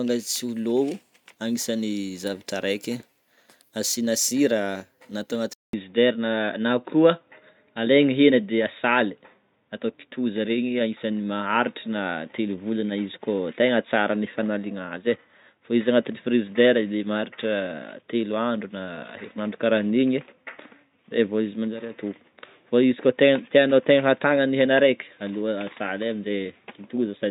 azy tsy ho lo-gno agnisany zavatra raiky, asina sira na ato agnaty frigidaire na- na koa, alaigny ny hena de asaly atao kitoza regny anisany na telo volana izy ko tegna tsara ny fagnalina azy e, fa izy agnatin'ny frigidaire edy maharitra telo andro na herinandro karahan'igny zey vao izy manjaro atono, fa izy ko tiano atana ny hena reka aleo asaly e amizey kitoza